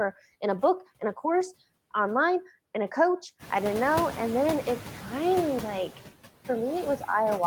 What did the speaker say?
for in a book in a course online in a coach i didn't know and then it finally like for me it was